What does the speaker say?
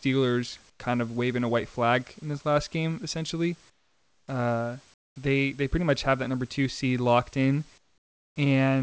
Steelers kind of waving a white flag in this last game. Essentially, uh, they they pretty much have that number two seed locked in, and